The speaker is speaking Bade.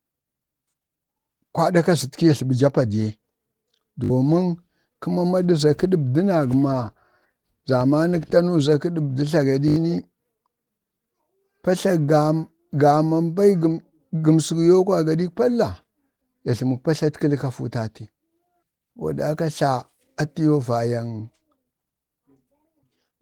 agagi yoo kwaya, gadiik palla ya tlamək patlat kəli ka futati, saboda kaka tla atiyoo vayaŋ